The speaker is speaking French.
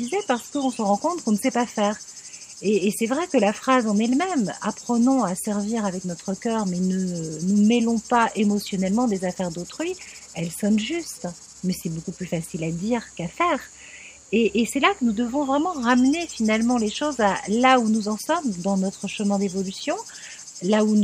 parce qu'on se rend compte qu'on ne sait pas faire. Et, c'est vrai que la phrase en elle-même, apprenons à servir avec notre cœur, mais ne nous mêlons pas émotionnellement des affaires d'autrui, elle sonne juste, mais c'est beaucoup plus facile à dire qu'à faire. Et, et c'est là que nous devons vraiment ramener finalement les choses à là où nous en sommes dans notre chemin d'évolution, là où